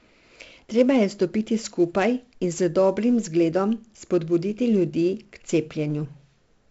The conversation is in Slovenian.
Treba je stopiti skupaj in z dobrim zgledom spodbuditi ljudi k cepljenju.